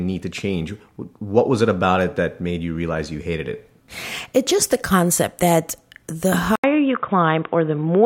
need to change. What was it about it that made you realize you hated it? It's just the concept that the higher you climb or the more